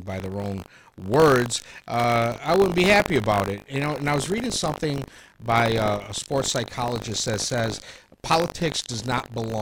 by their own words, uh, I wouldn't be happy about it. You know, and I was reading something by uh, a sports psychologist that says politics does not belong